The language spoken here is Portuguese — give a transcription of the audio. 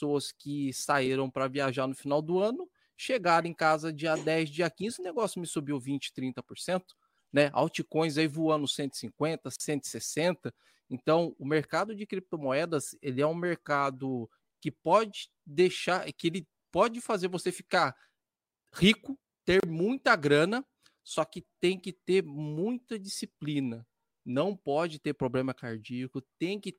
pessoas que saíram para viajar no final do ano, chegaram em casa dia 10, dia 15, o negócio me subiu 20, 30% né? Altcoins aí voando 150, 160. Então, o mercado de criptomoedas, ele é um mercado que pode deixar, que ele pode fazer você ficar rico, ter muita grana, só que tem que ter muita disciplina. Não pode ter problema cardíaco, tem que